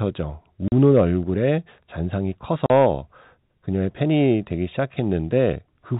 무표정, 우는 얼굴에 잔상이 커서 그녀의 팬이 되기 시작했는데, 그